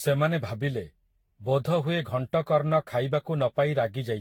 ସେମାନେ ଭାବିଲେ, ବୋଧହୁଏ ଘଂଟକର୍ଣ୍ଣ ଖାଇବାକୁ ନ ପାଇ ରାଗିଯାଇଛି